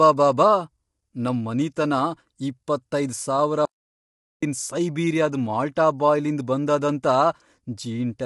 ಅಬಾಬಾಬಾ ನಂ ಮನಿತನಾ ಇಪ್ಪತ್ತೈದ್ ಸಾವರ ಹಿಂದಿನ್ ಸೈಬೀರಿಯಾದ್ ಮಾಲ್ಟಾ ಬಾಯ್ಲಿಂದ್ ಬಂದದಂತ ಜೀನ್